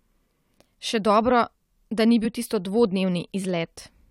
Še dobro, da ni bil tisto dvodnevni izlet.